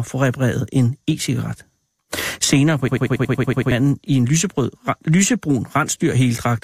få repareret en e-cigaret. Senere på manden i en lysebrød, lysebrun rensdyr heldragt